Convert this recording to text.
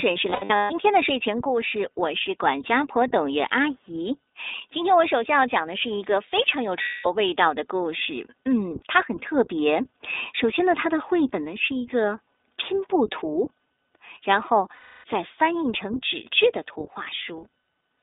准时来到今天的睡前故事，我是管家婆董月阿姨。今天我首先要讲的是一个非常有中国味道的故事，嗯，它很特别。首先呢，它的绘本呢是一个拼布图，然后再翻印成纸质的图画书。